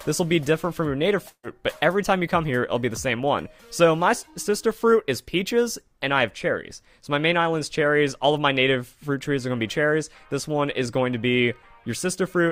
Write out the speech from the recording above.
This will be different from your native fruit, but every time you come here, it'll be the same one. So my sister fruit is peaches, and I have cherries. So my main island's cherries, all of my native fruit trees are going to be cherries. This one is going to be your sister fruit,